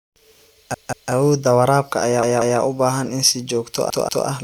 Awoodda waraabka ayaa u baahan in si joogto ah